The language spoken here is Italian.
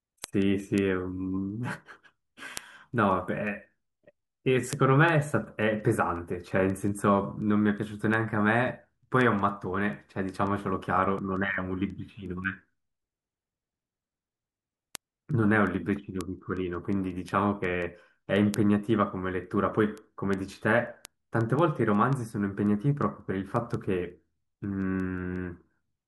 Sì, sì, è un- no, vabbè, e secondo me è, stat- è pesante, cioè, in senso, non mi è piaciuto neanche a me, poi è un mattone, cioè, diciamocelo chiaro, non è un libricino, eh. Non è un libricino piccolino, quindi diciamo che è impegnativa come lettura. Poi, come dici te, tante volte i romanzi sono impegnativi proprio per il fatto che, mhmm,